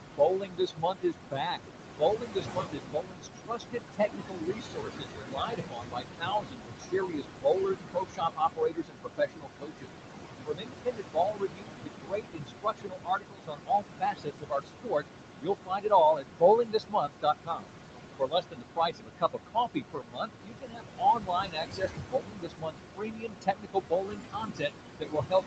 Bowling This Month is back. Bowling This Month is bowling's trusted technical resource that's relied upon by thousands of serious bowlers, pro shop operators, and professional coaches. From independent ball reviews to great instructional articles on all facets of our sport, you'll find it all at bowlingthismonth.com. For less than the price of a cup of coffee per month, you can have online access to Bowling This Month's premium technical bowling content that will help you